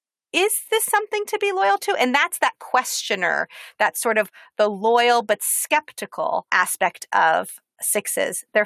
is this something to be loyal to? And that's that questioner, that sort of the loyal but skeptical aspect of sixes. Their